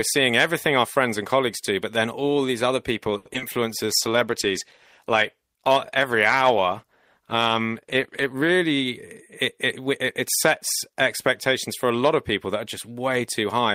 seeing everything our friends and colleagues do, but then all these other people, influencers, celebrities, like uh, every hour. Um, it it really it, it it sets expectations for a lot of people that are just way too high